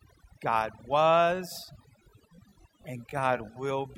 God was, and God will